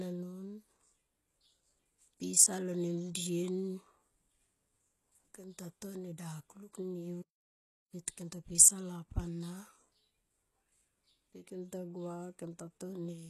anom pisa lo mnden kem ta tone dakulik neu kem ta pisa lo hap ana pe kem ta gua kem ta tone